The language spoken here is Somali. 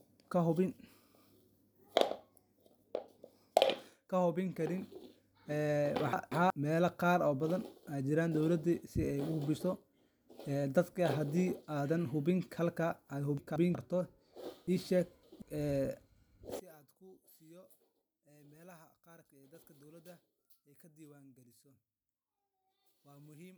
ka hubin karto, ii sheeg dalka aad joogto, waa